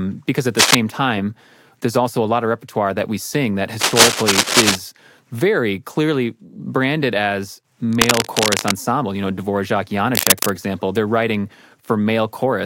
because at the same time. There's also a lot of repertoire that we sing that historically is very clearly branded as male chorus ensemble. You know, Dvorak, Janacek, for example, they're writing for male chorus.